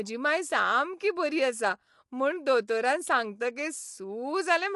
मांय सामकी बरी आसा म्हूण दोतोरान सांगतकीच सू जालें आमकां.